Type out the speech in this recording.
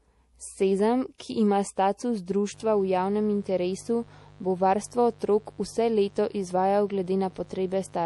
Sezam, ki ima status društva v javnem interesu, bo varstvo otrok vse leto izvajal glede na potrebe